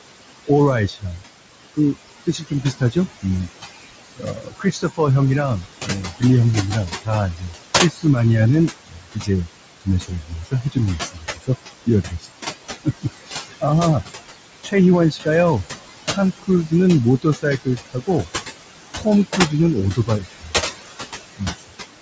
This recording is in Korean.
Alright이랑 이 뜻이 좀 비슷하죠? 음. 어, 크리스토퍼 형이랑 예, 빌리 형님이랑 다 이제 실수 많이 하는 예, DJ 김현철을 위해서 해주는 말씀 같아서 띄워드렸습니다. 아 최희원 씨가요. 탐 크루즈는 모터사이클 타고 톰 크루즈는 오토바이 타는 거죠. 맞습니다.